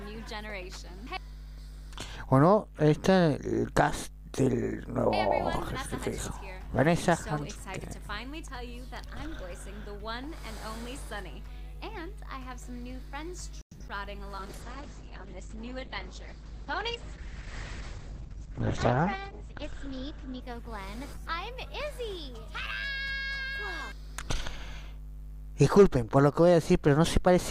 Bueno, este el cast del nuevo jefe. Vanessa And I have some new friends trotting alongside me on this new adventure. Ponies? Hi, friends. It's me, Kamiko Glenn. I'm Izzy. Disculpen por lo que voy a decir, pero no se parece